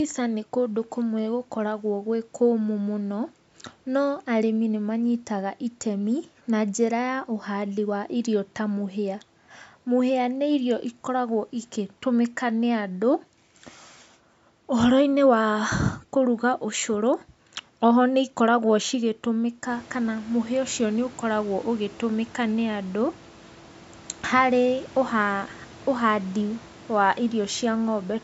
nĩ kũndũ kũmwe gũkoragwa gwĩ kũmũ mũno, no arĩmi nĩ manyitaga itemi na njĩra ya ũhandi wa indo ta mũhĩa, mũhĩa nĩ irio ikoragwo igĩtũmĩka nĩ andũ ũhoroinĩ wa kũruga ũcũru, oho nĩcikoragwa cigĩtũmĩka kana mũhĩa ũcio nĩ ũkoragwa ũgĩtumĩka nĩ andũ, harĩ ũhadi wa irio cia ng'ombe,